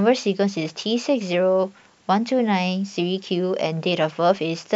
Number Sequence is T six zero one two nine three Q and date of birth is third